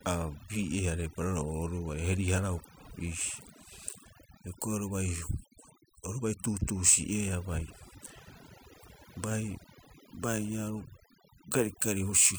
boatoi. Hioko'i aru oru tuutuusi'eea oirare ii raatao bisio ee eipe'uta'oo a